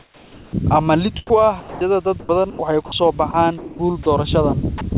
ama, liddi ku ah rajada dad badan, waxay soo baxaan guul doorashadan.